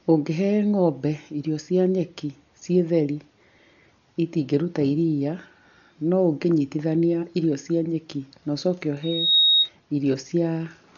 Ũngĩhe ng’ombe irio cia nyeki ciĩ theri, itingĩruta iriia, no ũngĩnyitithania irio cia nyeki, na ũcoke ũhe irio cia